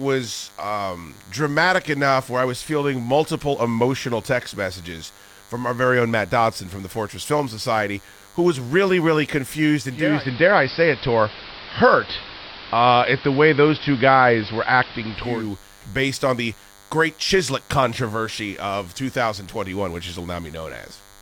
was um, dramatic enough where I was fielding multiple emotional text messages from our very own Matt Dotson from the Fortress Film Society, who was really, really confused and dare I say it, Tor, hurt uh, at the way those two guys were acting towards you based on the great Chislic controversy of 2021, which is now be known as.